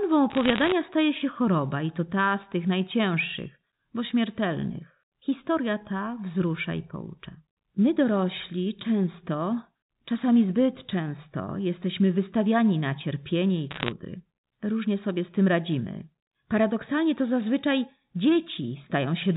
kanwą opowiadania staje się choroba i to ta z tych najcięższych, bo śmiertelnych. Historia ta wzrusza i poucza. My dorośli często Czasami zbyt często jesteśmy wystawiani na cierpienie i trudy. Różnie sobie z tym radzimy. Paradoksalnie to zazwyczaj dzieci stają się